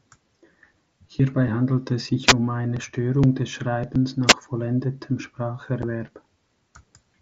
Hierbei handelt es sich um eine Störung des Schreibens nach vollendetem Spracherwerb.